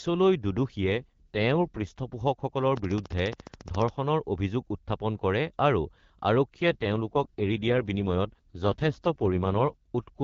পিছলৈ দুদুষীয়ে তেওঁৰ পৃষ্ঠপোষকসকলৰ বিৰুদ্ধে ধৰ্ষণৰ অভিযোগ উত্থাপন কৰে আৰু আৰক্ষীয়ে তেওঁলোকক এৰি দিয়াৰ বিনিময়ত যথেষ্ট পৰিমাণৰ উৎকোচ